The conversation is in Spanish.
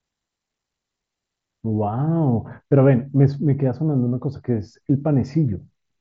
Wow, pero ven, me, me queda sonando una cosa que es el panecillo.